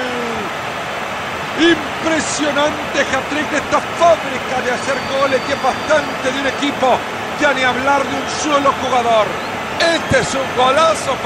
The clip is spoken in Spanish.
Impresionante hat de esta fábrica de hacer goles que es bastante de un equipo. Ya ni hablar de un solo jugador. Este es un golazo